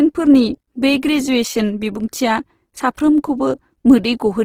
देरसिनफोरनि बे ग्रेजुएशन बिबुंथिआ साफ्रोमखौबो मोदै